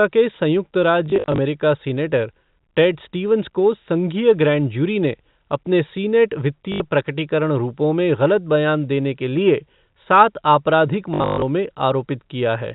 के संयुक्त राज्य अमेरिका सीनेटर टेड स्टीवंस को संघीय ग्रैंड जूरी ने अपने सीनेट वित्तीय प्रकटीकरण रूपों में गलत बयान देने के लिए सात आपराधिक मामलों में आरोपित किया है।